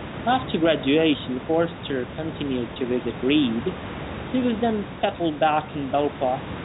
After graduation Forster continued to visit Reid, who was then settled back in Belfast.